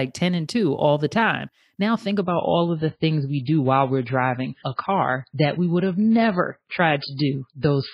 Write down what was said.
like 10 and 2 all the time. Now think about all of the things we do while we're driving a car that we would have never tried to do those